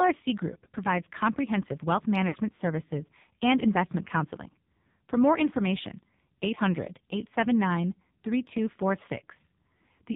LRC Group provides comprehensive wealth management services and investment counseling. For more information, 800 879 3246. The